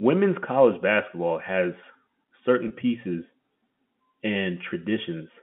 Women's college basketball has certain pieces and traditions